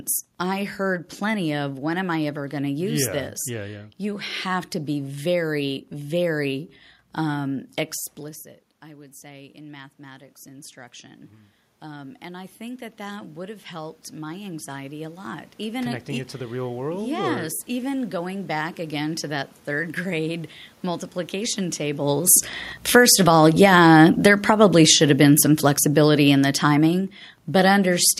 I heard plenty of when am I ever going to use yeah, this? Yeah, yeah. You have to be very, very um, explicit, I would say, in mathematics instruction. Mm-hmm. Um, and I think that that would have helped my anxiety a lot. Even connecting it, it to the real world. Yes, or? even going back again to that third grade multiplication tables. First of all, yeah, there probably should have been some flexibility in the timing, but